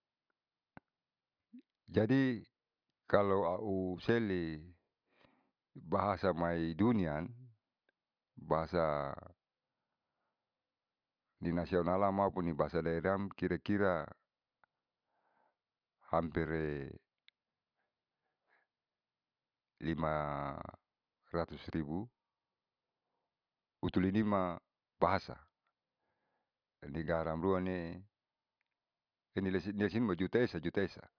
Jadi kalo auseli bahasa maidunian bahasa ninasialam maupun bahasa daerahm kira kira hampire lima ratus ribu hutuli nima bahasa nigaramruane ini lesima juta esa juta esa